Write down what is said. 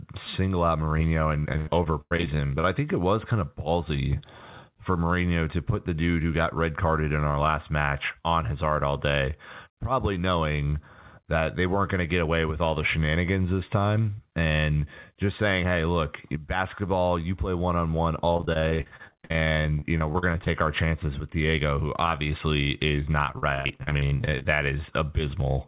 to single out Mourinho and, and overpraise him, but I think it was kind of ballsy for Mourinho to put the dude who got red carded in our last match on Hazard all day, probably knowing that they weren't going to get away with all the shenanigans this time and just saying, hey, look, basketball, you play one on one all day. And, you know, we're going to take our chances with Diego, who obviously is not right. I mean, eh, that is abysmal.